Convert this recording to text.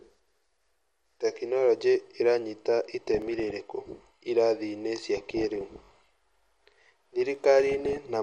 Tekinoronjĩ ĩranyita itemi rĩrĩkũ irathi-inĩ cia kĩĩrĩu? Thirikari-inĩ na